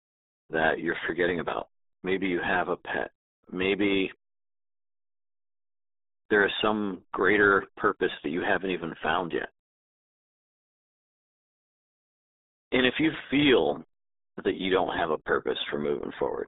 that you're forgetting about. Maybe you have a pet. Maybe there is some greater purpose that you haven't even found yet. And if you feel that you don't have a purpose for moving forward,